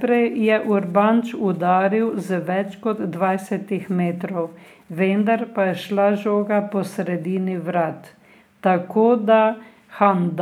je Urbanč udaril z več kot dvajsetih metrov, vendar pa je šla žoga po sredini vrat, tako da